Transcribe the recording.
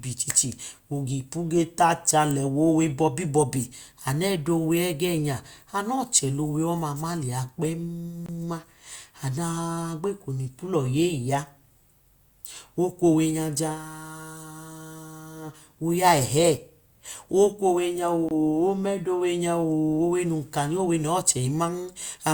ichichi, glipu ge ta cha lẹa owe bọbi bobi anẹdọ owe ẹge nya, anọchẹ ọma ma lẹa kpem-. ma, j-a-a-a-a, oya ẹhẹ. Okwowe nya oo, omẹdọ owe nya oo, owe num kanya owowe noyu oche iman.